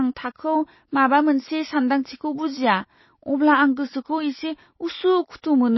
आं थाखोआव माबा मोनसे सानदांथिखौ बुजिया, अब्ला आं गोसोखौ एसे उसु खुथु मोनो।